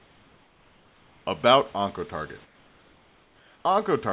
About Oncotarget. OncoTarget,